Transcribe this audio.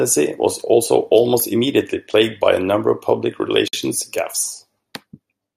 was also almost immediately plagued by a number of public relations gaffes.